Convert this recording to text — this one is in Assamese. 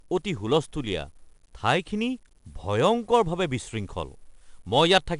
অতি হুলস্থূলীয়া, ঠাইখিনি ভয়ংকৰভাৱে বিশৃংখল, মই ইয়াত